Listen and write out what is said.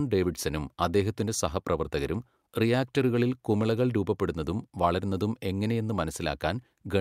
ഡേവിഡ്സണും അദ്ദേഹത്തിന്റെ സഹപ്രവർത്തകരും റിയാക്ടറുകളിൽ കുമിളകൾ രൂപപ്പെടുന്നതും വളരുന്നതും എങ്ങനെയെന്ന് മനസ്സിലാക്കാൻ